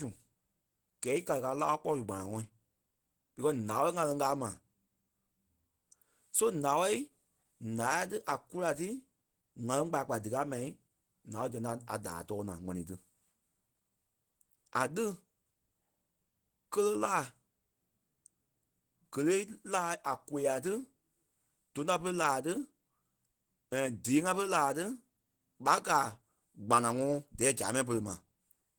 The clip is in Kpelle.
su. Gɛi í gála káa lâɔ gbɔlɔ su kpanaŋɔɔ because lâɔ ŋâleŋ káa ma. So lâɔ ǹaa tí a kula ti ŋ̀âleŋ kpaya kpaya díkaa ma, naa ɓé zɛŋ ti a daai tɔɔ naa ŋɔni tí. A lí kéle láa géle laa a kôya ti dôŋ lá pere láa tí, díi ŋa pere láa ti ɓa gaa kpanaŋɔɔ dɛɛ sâmai pere ma